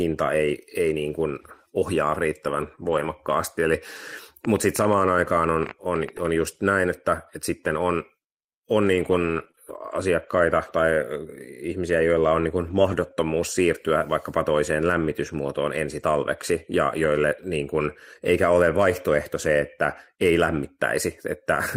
hinta ei, ei niin kuin ohjaa riittävän voimakkaasti. Eli, mutta sitten samaan aikaan on, on, on just näin, että, että sitten on, on niin kuin asiakkaita tai ihmisiä, joilla on niin kuin mahdottomuus siirtyä vaikkapa toiseen lämmitysmuotoon ensi talveksi ja joille niin kuin, eikä ole vaihtoehto se, että ei lämmittäisi että,